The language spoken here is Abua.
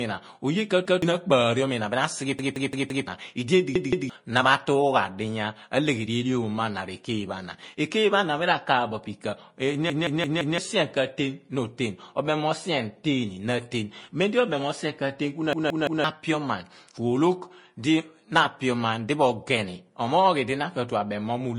ina oye katue bin akpaariom yina bin asighe ipe edighi bo ilana idi edighibo na matuugha diyaa alegheri eliom mo ana rekeey pho ana ekeey pho ana mi rakaap bo po ika? Imem mo sien kateen no teen obem mo sien teani no tean. Ku mem lo obem mo sien ka tean bu na atean po na ma pioman kuo oloogh di na a pioman di mo geni omoogh idi na katue a bem mo